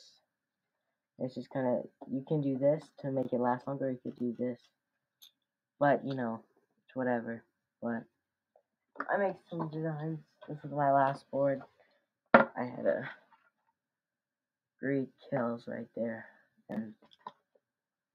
It's just kind of, you can do this to make it last longer, you could do this. But, you know, it's whatever. But, I make some designs. This is my last board. I had a three kills right there. And